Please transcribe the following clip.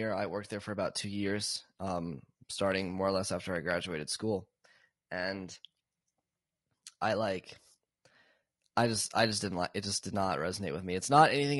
I worked there for about two years, um, starting more or less after I graduated school, and I like. I just I just didn't like it just did not resonate with me. It's not anything